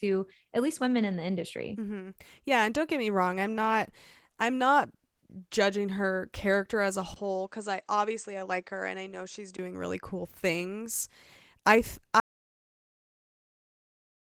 to at least women in the industry mm-hmm. yeah and don't get me wrong i'm not i'm not judging her character as a whole because I obviously I like her and I know she's doing really cool things. I th- I